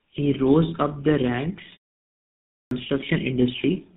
He rose up the ranks construction industry